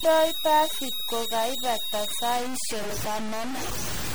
Mondoi basit ko kaibata saishek taman